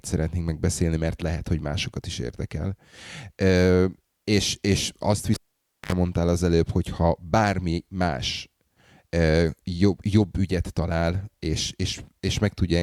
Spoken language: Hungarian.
szeretnénk megbeszélni, mert lehet, hogy másokat is érdekel. Ö, és, és azt mondtál az előbb, hogy ha bármi más jobb, jobb ügyet talál, és, és, és meg tudja